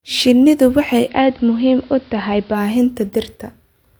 Shinnidu waxay aad muhiim ugu tahay baahinta dhirta.